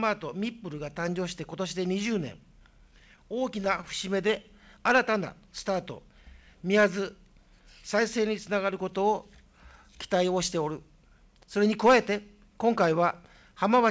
マートミップルが誕生して今年で20年、大きな節目で新たなスタート、宮津再生につながることを期待をしておる。それに加えて、今回は浜町